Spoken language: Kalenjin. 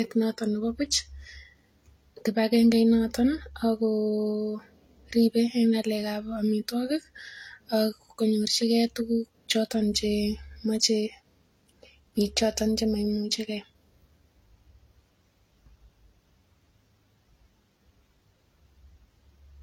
noton nebo buch kibagange noton ako ribe en ng'alek ab amitwogik ak konyorchigee tuguk choton chemoche biik choton chemoimuchegee